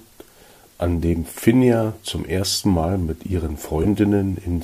an dem Finja zum ersten Mal mit ihren Freundinnen in